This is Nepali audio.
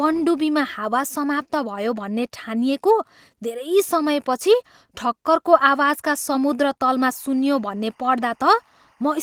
पनडुब्बीमा हावा समाप्त भयो भन्ने ठानिएको धेरै समयपछि ठक्करको आवाजका समुद्रतलमा सुनियो भन्ने पढ्दा त म